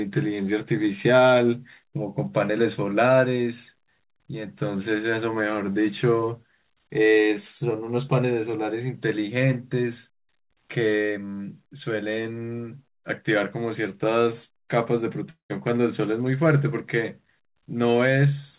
inteligencia artificial, como con paneles solares, y entonces eso, mejor dicho, es- son unos paneles solares inteligentes que mm, suelen activar como ciertas capas de protección cuando el sol es muy fuerte, porque no es,